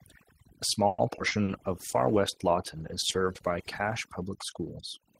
A small portion of far-west Lawton is served by Cache Public Schools.